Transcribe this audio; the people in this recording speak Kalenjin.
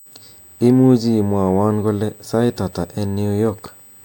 imuche imwowon kole sait ata en new Yew york